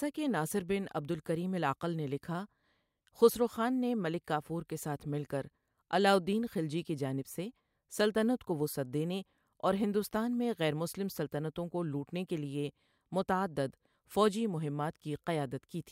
کہ ناصر بن عبد الکریم العقل نے لکھا خسرو خان نے ملک کافور کے ساتھ مل کر علاؤالدین خلجی کی جانب سے سلطنت کو وسعت دینے اور ہندوستان میں غیر مسلم سلطنتوں کو لوٹنے کے لیے متعدد فوجی مہمات کی قیادت کی تھی۔